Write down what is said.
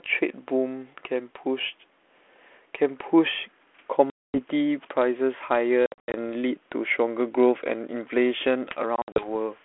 trade boom can push can push commodity prices higher and lead to stronger growth and inflation around the world